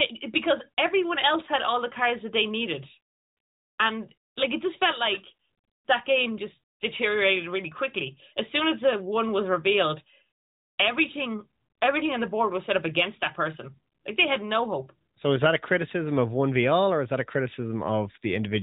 they, because everyone else had all the cards that they needed, and like it just felt like that game just deteriorated really quickly. As soon as the one was revealed, everything everything on the board was set up against that person. Like they had no hope. So is that a criticism of one v all, or is that a criticism of the individual